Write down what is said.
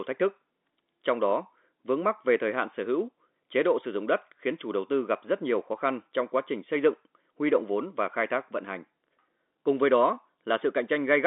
thách thức. Trong đó, vướng mắc về thời hạn sở hữu, chế độ sử dụng đất khiến chủ đầu tư gặp rất nhiều khó khăn trong quá trình xây dựng, huy động vốn và khai thác vận hành. Cùng với đó, là sự cạnh tranh gay